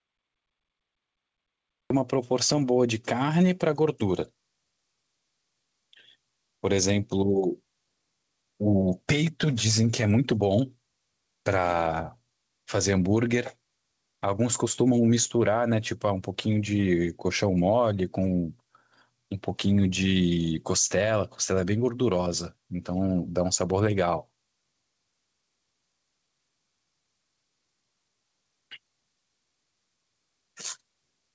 uma proporção boa de carne para gordura. Por exemplo, o peito dizem que é muito bom para fazer hambúrguer. Alguns costumam misturar, né? Tipo, ah, um pouquinho de coxão mole com um pouquinho de costela. Costela é bem gordurosa, então dá um sabor legal.